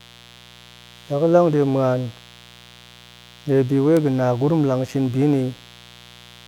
laga̱ lang de ma̱an de bi wai ga̱ na gurum lang tong shin bina̱ i